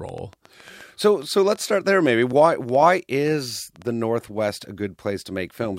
role. So so let's start there maybe. Why why is the Northwest a good place to make films